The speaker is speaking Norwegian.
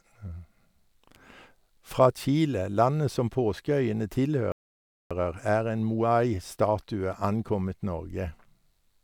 Fra Chile, landet som Påskeøyene tilhører, er en Moai (statue) ankommet Norge.